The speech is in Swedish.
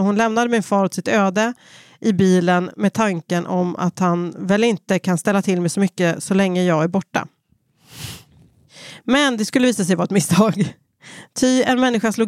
hon lämnade min far åt sitt öde i bilen med tanken om att han väl inte kan ställa till med så mycket så länge jag är borta. Men det skulle visa sig vara ett misstag. Ty en människas